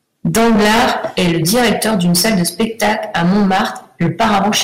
Danglard est le directeur d’une salle de spectacle à Montmartre, le Paravent